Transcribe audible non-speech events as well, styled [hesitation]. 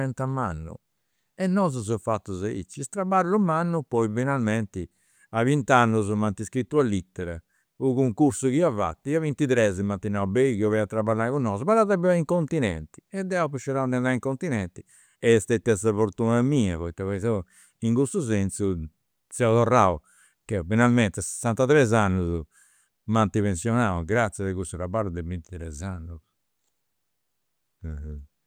diventa mannu. E nosu [unintelligible] fatus aici, is traballus mannus poi finalmenti, a bint'annus m'ant scritu una litera, u' cuncursu chi ia fatu, nd'ia bintu tres m'ant nau, beni chi 'olis beni a traballai cun nosu, però depis beni in continenti. E deu apu scerau de andai in continenti. Est stetia sa fortuna mia, poita [hesitation] in cussu sensu seu torrau che finalmente a sesantatres annus m'ant pensionau, gratzias a cussu traballu de bintitres annus. [laughs]